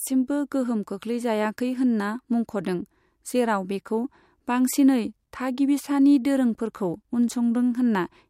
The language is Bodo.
दासिमबो गोहोम खोख्लैजायाखै होन्ना मुंख'दों, जेराव बेखौ बांसिनै थागिबिसानि दोरोंफोरखौ उनसंदों होन्ना